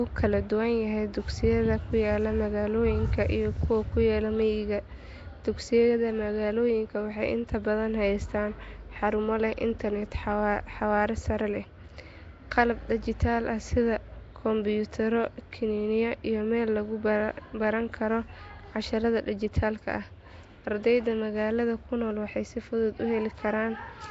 kala duwan yahay dugsiyada ku yaalla magaalooyinka iyo kuwa ku yaalla miyiga. Dugsiyada magaalooyinka waxay inta badan haystaan xarumo leh internet xawaare sare leh, qalab dhijitaal ah sida kombiyuutarro, kiniiniyo iyo meel lagu baran karo casharrada dhijitaalka ah. Ardayda magaalada ku nool waxay si fudud u heli karaan